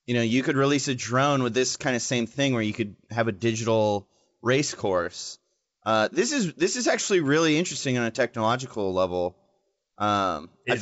you know, you could release a drone with this kind of same thing where you could have a digital race course. Uh, this is this is actually really interesting on a technological level. Um, it, I